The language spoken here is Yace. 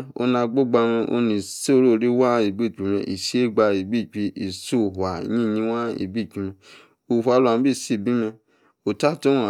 onu na gba mem, onu, ni, isi oro-ri wa ibi ichwi mem, isi yie-gba ichui, isi utua, iyin-waa ibi ichui mem, utua alor abi, isi ibi mem osta-sta-oh,